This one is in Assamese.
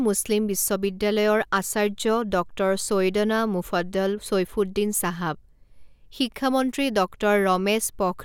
মুছলিম বিশ্ববিদ্যালয়ৰ আচাৰ্য ডক্টৰ চৈয়দনা মুফদল চৈফুদ্দিন চাহাব, শিক্ষা মন্ত্ৰী ডক্টৰ ৰমেশ